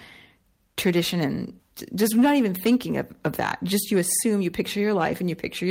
tradition and just not even thinking of, of that. Just you assume, you picture your life and you picture